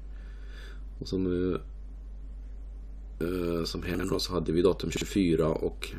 Och som Eh, som hem då så hade vi datum 24 och